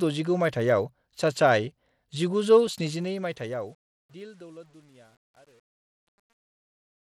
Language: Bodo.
1969 माइथायाव सचाई, 1972 माइथायाव दिल दौलत दुनिया आरो 1974